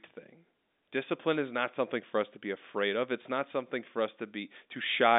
thing. Discipline is not something for us to be afraid of. It's not something for us to be to shy